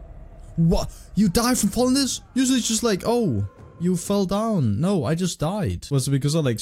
what? You die from falling this? Usually it's just like, oh, you fell down. No, I just died. Was it because I like